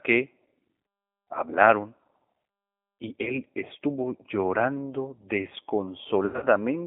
que hablaron y él estuvo llorando desconsoladamente